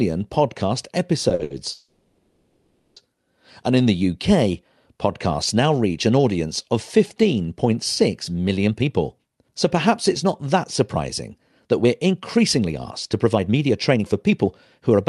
podcast episodes. And in the UK, podcasts now reach an audience of 15.6 million people. So perhaps it's not that surprising that we're increasingly asked to provide media training for people who are